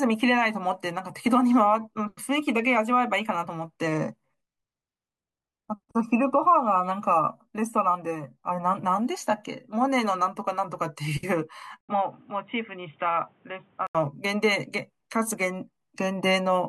せ見切れないと思って、なんか適当に回っ、うん雰囲気だけ味わえばいいかなと思って、あと、昼ご飯はなんか、レストランで、あれ、なん、なんでしたっけモネのなんとかなんとかっていう、もう、モチーフにした、レス、あの、限定、げ、かつ限、限定の